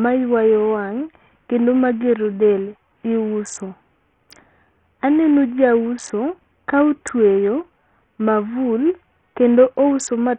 maywayo wang' kendo magero del iuso. Aneno jauso ka otweyo mavul kendo ouso